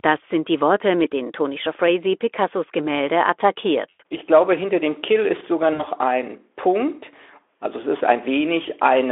Das sind die Worte, mit denen Tony Shafrazy Picassos Gemälde attackiert. Ich glaube, hinter dem Kill ist sogar noch ein Punkt. Also es ist ein wenig eine